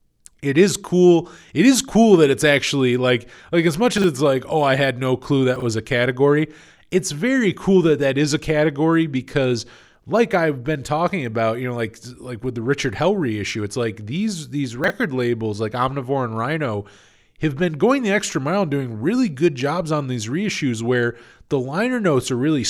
It is cool. It is cool that it's actually like, like as much as it's like, oh, I had no clue that was a category. It's very cool that that is a category because like I've been talking about, you know, like like with the Richard Hell reissue, it's like these these record labels like Omnivore and Rhino, have been going the extra mile and doing really good jobs on these reissues where the liner notes are really